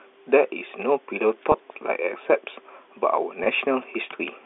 there is no pillow talk like excepts about our national history